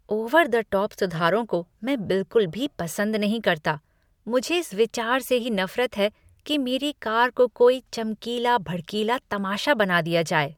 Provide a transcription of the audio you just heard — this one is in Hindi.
ओवर द टॉप सुधारों को मैं बिलकुल भी पसंद नहीं करता। मुझे इस विचार से ही नफरत है कि मेरी कार को कोई चमकीला भड़कीला तमाशा बना दिया जाए।